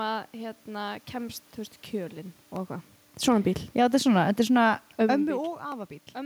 að hérna kemst, þú veist, kjölinn og eitthvað svona bíl. Já, þetta er svona, þetta er svona ömmu, ömmu og afabíl.